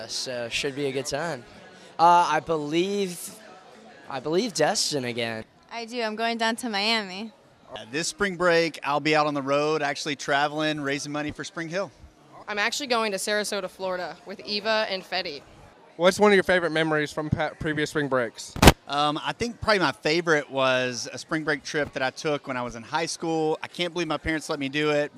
so should be a good time. Uh, I believe, I believe Destin again. I do. I'm going down to Miami. Uh, this spring break, I'll be out on the road, actually traveling, raising money for Spring Hill. I'm actually going to Sarasota, Florida, with Eva and Fetty. What's one of your favorite memories from previous spring breaks? Um, I think probably my favorite was a spring break trip that I took when I was in high school. I can't believe my parents let me do it,